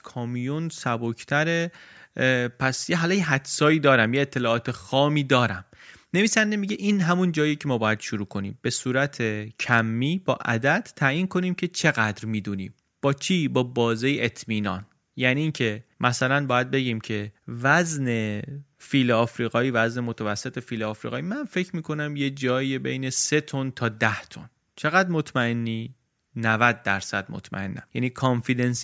کامیون سبکتره پس یه حالا یه حدسایی دارم یه اطلاعات خامی دارم نویسنده میگه این همون جایی که ما باید شروع کنیم به صورت کمی با عدد تعیین کنیم که چقدر میدونیم با چی با بازه اطمینان یعنی اینکه مثلا باید بگیم که وزن فیل آفریقایی وزن متوسط فیل آفریقایی من فکر میکنم یه جایی بین 3 تن تا 10 تن چقدر مطمئنی 90 درصد مطمئنم یعنی کانفیدنس